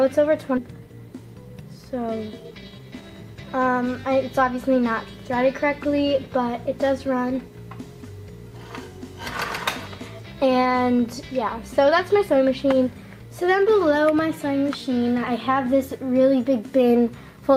it's over 20 So um, I, it's obviously not threaded correctly, but it does run. And yeah, so that's my sewing machine. So then below my sewing machine, I have this really big bin full